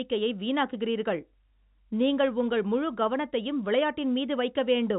நம்பிக்கையை வீணாக்குகிறீர்கள். நீங்கள் உங்கள் முழு கவனத்தையும் விளையாட்டின் மீது வைக்க வேண்டும்.